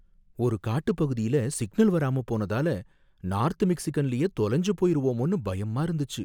ஒரு காட்டுப் பகுதியில சிக்னல் வராம போனதால நார்த் மிச்சிகன்லையே தொலைஞ்சு போயிருவோமோன்னு பயமா இருந்துச்சு.